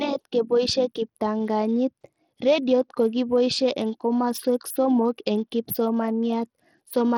keboishe kiptanganyit, rediot ko kipoishe eng' komaswek somok eng' kipsomaniat,